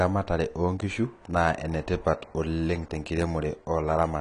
eramatare oo nkishu naa enetipat ooleng tenkiremore oo laramatak